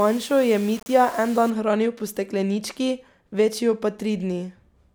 Manjšo je Mitja en dan hranil po steklenički, večjo pa tri dni.